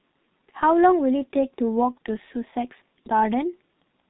How Long Will IT Take to Walk to Sussex Garden